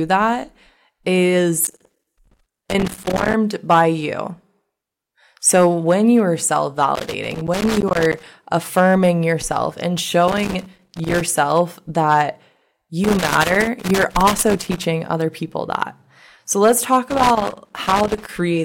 that is informed by you. So when you are self validating, when you are affirming yourself and showing yourself that you matter, you're also teaching other people that. So let's talk about how to create